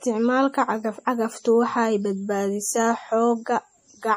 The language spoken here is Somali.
Isticmaalka cagaf-cagaftu waxay badbaadisaa xoogga